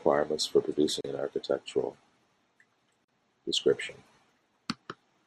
requirements for producing an Architectural Description.